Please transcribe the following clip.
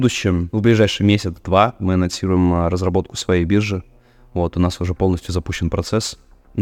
будущем, в ближайший месяц-два, мы анонсируем а, разработку своей биржи. Вот, у нас уже полностью запущен процесс. На